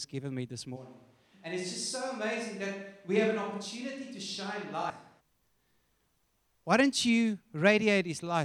given me this morning. And it's just so amazing that we have an opportunity to shine light. Why don't you radiate His light